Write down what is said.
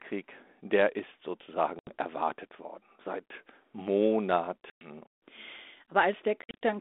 Weltkrieg, der ist sozusagen erwartet worden seit Monaten. Aber als der Krieg dann